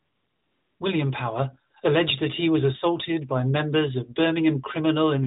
William Power alleged that he was assaulted by members of Birmingham Criminal